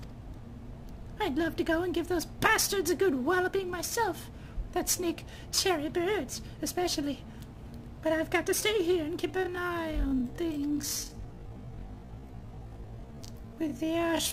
I'd love to go and give those bastards a good walloping myself. That snake Charibert, especially. But I've got to stay here and keep an eye on things. With the